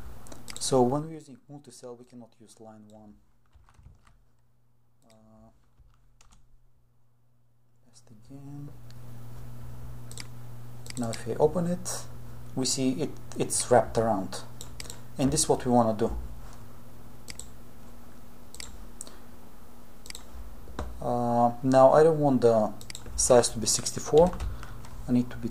So when we're using multi-cell, we cannot use line 1. Uh, test again. Now if we open it, we see it, it's wrapped around. And this is what we want to do. Uh, now I don't want the size to be 64, I need to be